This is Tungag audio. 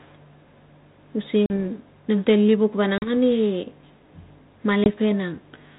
using mem te livuk vanang ami mala peng ang